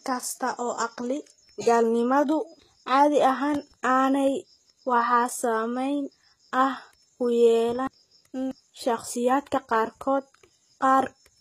kasta oo caqli-galnimadu caadi ahaan aanay wax saamayn ah ku yeelan, haddana shakhsiyaadka qaarkood waxay leeyihiin naafo